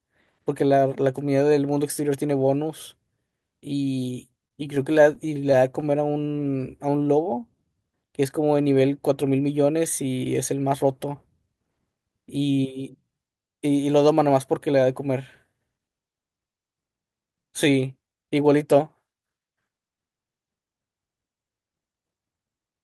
porque la, la comunidad del mundo exterior tiene bonus y, y creo que la, y le da de comer a un, a un lobo que es como de nivel cuatro mil millones y es el más roto. Y, y, y lo doma nomás porque le da de comer. Sí, igualito.